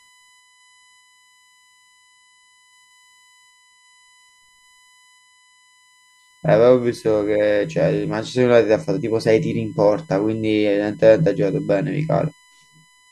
Eh, avevo visto che cioè, il Manchester United ha fatto tipo 6 tiri in porta, quindi evidentemente ha giocato bene, Michele.